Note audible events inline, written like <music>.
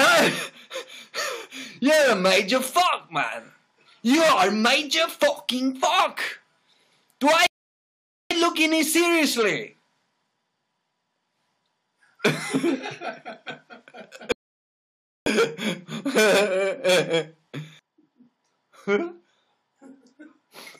time! <laughs> You're a major fuck, man! You are a major fucking fuck! Do I look in it seriously? <laughs>